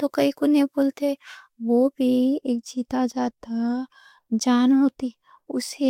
تو کائیں کوں نئیں بولتے۔ وہ بھی ایک جیتا جاتا جان ہوتی۔ اسے